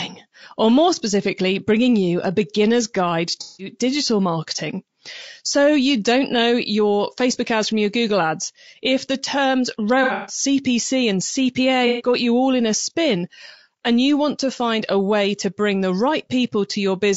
or more specifically, bringing you a beginner's guide digital marketing. So you don't know your Facebook ads from your Google ads. If the terms ROAS, CPC, and CPA got you all in a spin, and you want to find a way to bring the right people to your